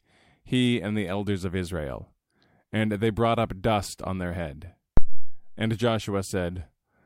he and the elders of Israel. And they brought up dust on their head. And Joshua said,